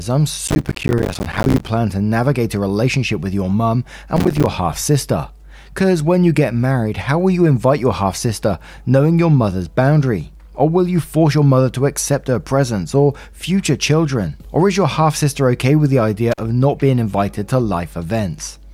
I'm super curious on how you plan to navigate a relationship with your mum and with your half sister. Because when you get married, how will you invite your half sister knowing your mother's boundary? Or will you force your mother to accept her presence or future children? Or is your half sister okay with the idea of not being invited to life events?